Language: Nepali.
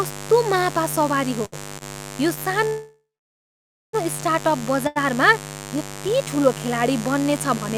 कस्तो मापा सवारी हो! यो सानो स्टार्टअप बजारमा यति ठुलो खेलाडी बन्नेछ भनेर